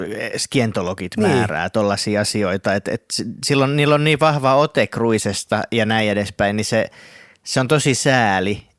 eh, skientologit niin. määrää tuollaisia asioita, että et silloin niillä on niin vahva ote kruisesta ja näin edespäin, niin se, se on tosi sääli,